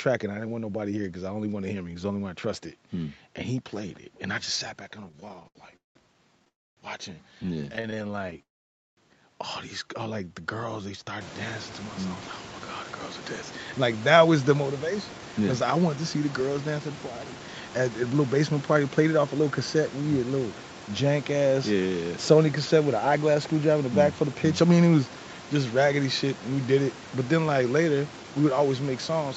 track, and I didn't want nobody here because I only wanted him. He was the only one I trusted, hmm. and he played it. And I just sat back on the wall like watching, yeah. and then like all oh, these, all oh, like the girls, they start dancing to my mm. songs. Like, oh my God, the girls are dancing. And like that was the motivation. Because yeah. I wanted to see the girls dance at the party. At a little basement party, played it off a little cassette. We mm. had little jank ass yeah, yeah, Sony cassette with an eyeglass screwdriver in the back mm. for the pitch. Mm. I mean, it was just raggedy shit and we did it. But then like later, we would always make songs